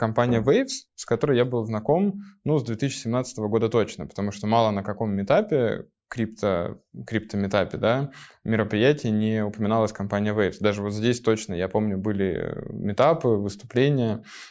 компания Waves, с которой я был знаком, ну, с 2017 года точно, потому что мало на каком этапе крипто, криптометапе, да, мероприятии не упоминалась компания Waves. Даже вот здесь точно, я помню, были э, метапы, выступления,